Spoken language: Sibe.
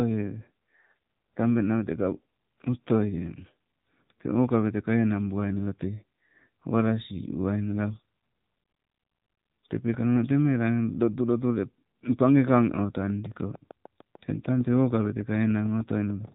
otoie, tabeng naweteka otoie. Eng tee okaweteka enan buainna, walasi umainala te pekalonote melang, eng lotulotu eng page kang otandi teng tang tee okaweteka enang oh, otoinala